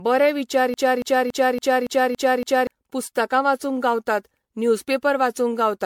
बरे विचार पुस्तकां वाचूंक गावतात, न्यूज पेपर वाचूंक गावतात.